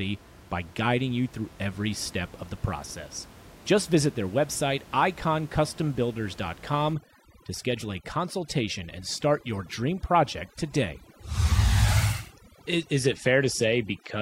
by guiding you through every step of the process. Just visit their website, iconcustombuilders.com, to schedule a consultation and start your dream project today. Is, is it fair to say because